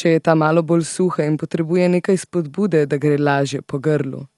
če je ta malo bolj suha in potrebuje nekaj spodbude, da gre lažje po grlu!